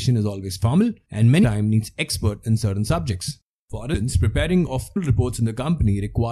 is always formal and many time needs expert in certain subjects. For instance, preparing of annual reports in the company